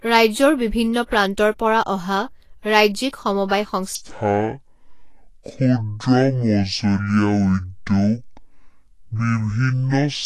ৰাজ্যৰ বিভিন্ন প্ৰান্তৰ পৰা অহা ৰাজ্যিক সমবায় সংস্থা, ক্ষুদ্ৰ মঁজলীয়া উদ্যোগ, বিভিন্ন